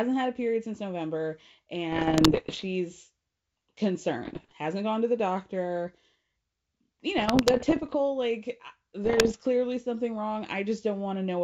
hasn't had a period since November, and she's concerned, hasn't gone to the doctor. You know, the typical like there's clearly something wrong. I just don't want to know